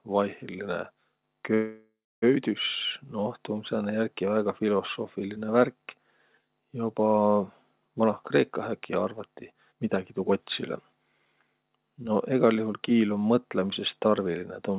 vaihõlinõ köüdüs, noh, tuu um jälki sääne väega filosoofilinõ värk. Joba Vanah-Kreekah äkki arvati midägi tuu kotsilõ. No egäl juhul kiil um mõtlõmisõs tarvilinõ, tuu